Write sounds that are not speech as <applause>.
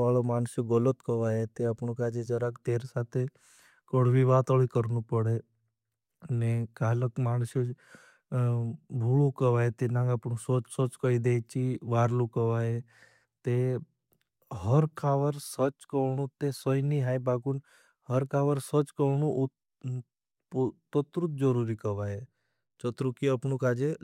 वालो मानश्य गलत करवा है, ते अपनु काजे जराग तेर साथे कड़वी बात अलग करन। कहाला मानश्य भूलू करवा है, ते नांग अपनु सच्च सच्च करवा है, वार्लू करवा है। हर कावर सच्च करवा है, ते सोईनी है पाकुन, हर कावर सच्च करवा है, <hesitation> तो तो तो ज़रूरी करवा है। चत्रुकी अपनु काजे